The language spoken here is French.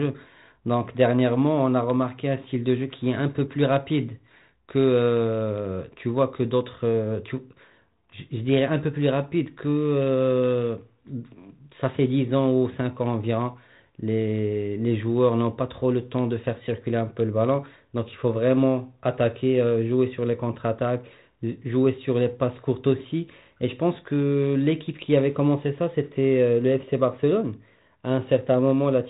jeu. Donc dernièrement, on a remarqué un style de jeu qui est un peu plus rapide que, euh, tu vois, que d'autres. euh, tu, je, je dirais un peu plus rapide que euh, ça fait 10 ans ou 5 ans environ, les, les joueurs n'ont pas trop le temps de faire circuler un peu le ballon. Donc il faut vraiment attaquer, euh, jouer sur les contre-attaques, jouer sur les passes courtes aussi. Et je pense que l'équipe qui avait commencé ça, c'était euh, le FC Barcelone. À un certain moment, la